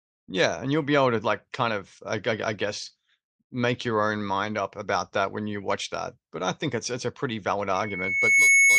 Yeah, and you'll be able to like kind of, I, I, I guess, make your own mind up about that when you watch that. But I think it's it's a pretty valid argument. But look,